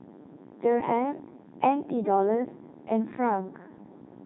Dirham N T Dollars and Franc